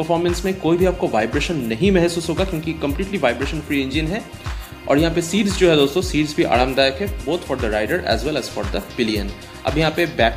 performance में कोई भी आपको वाइब्रेशन नहीं महसूस होगा क्योंकि कम्प्लीटली वाइब्रेशन फ्री इंजन है और यहाँ पे सीट्स जो है दोस्तों सीट्स भी आरामदायक है both for the rider as well as for the pillion अब यहाँ पे